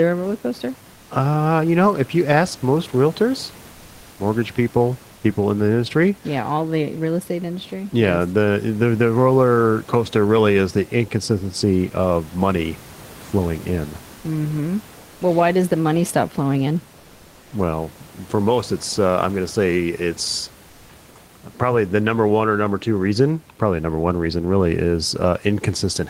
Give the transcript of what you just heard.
there a roller coaster? Uh, you know, if you ask most realtors, mortgage people, people in the industry, yeah, all the real estate industry. Yeah, yes. the, the the roller coaster really is the inconsistency of money flowing in. Mm-hmm. Well, why does the money stop flowing in? Well, for most, it's uh, I'm going to say it's uh, probably the number one or number two reason. Probably number one reason really is uh, inconsistent